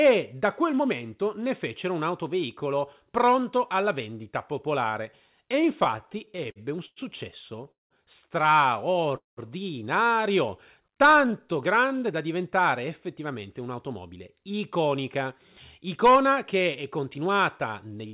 E da quel momento ne fecero un autoveicolo pronto alla vendita popolare. E infatti ebbe un successo straordinario, tanto grande da diventare effettivamente un'automobile iconica. Icona che è continuata negli